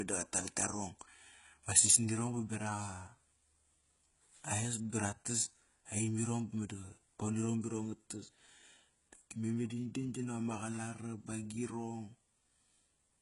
da qa tal ktio rong, ama sis nirong ba berak aa, aes bra tas. Aimirong ba me da bonirong birong nga tas. Doqopki me-me dandan diama qalarap ba agirong